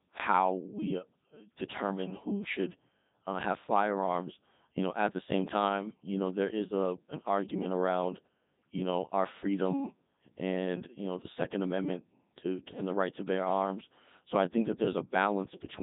how we uh, determine who should uh, have firearms. You know, at the same time, you know there is a an argument around you know our freedom and you know the Second Amendment to and the right to bear arms. So I think that there's a balance between